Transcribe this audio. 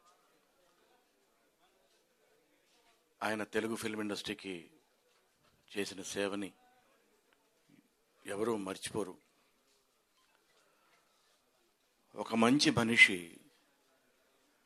ఆయన తెలుగు ఫిల్మ్ ఇండస్ట్రీకి చేసిన సేవని ఎవరూ మర్చిపోరు ఒక మంచి మనిషి